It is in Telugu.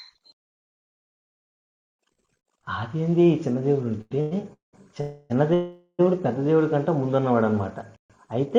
అదేంది ఈ చిన్న దేవుడు ఉంటే చిన్న దేవుడు పెద్ద దేవుడి కంటే ముందున్నవాడు అనమాట అయితే